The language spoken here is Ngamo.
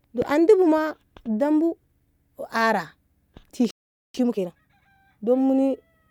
di andibu ma dambo ki ara ey tishi mu kenan dan mune